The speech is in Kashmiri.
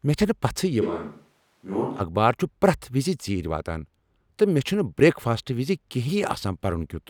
مےٚ چھنہٕ پژھٕے یوان! میون اخبار چھ پریتھ وزِ ژیرۍ واتان، تہٕ مےٚ چھنہٕ بریک فاسٹہٕ وز کِہنۍ آسان پرُن کیُتھ۔